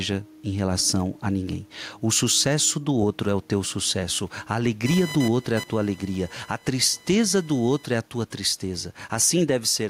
em relação a ninguém. O sucesso do outro é o teu sucesso, a alegria do outro é a tua alegria, a tristeza do outro é a tua tristeza. Assim deve ser